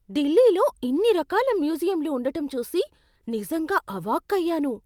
ఢిల్లీలో ఇన్ని రకాల మ్యూజియంలు ఉండటం చూసి నిజంగా అవాక్కయ్యాను.